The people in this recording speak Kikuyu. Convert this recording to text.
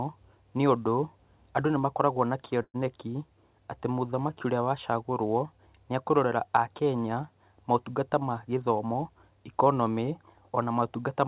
nĩ ũndũ andũ nĩ makoragwo na kĩoneki, atĩ mũthamaki urĩa wacagũrwo, nĩ ekũrorera akenya, motungata ma gĩthomo, ikonomĩ ona motungata